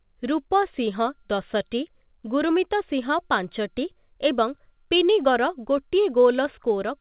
ରୂପ ସିଂହ ଦଶଟି, ଗୁରମୀତ ସିଂହ ପାଞ୍ଚଟି ଏବଂ ପିନିଗର ଗୋଟିଏ ଗୋଲ ସ୍କୋର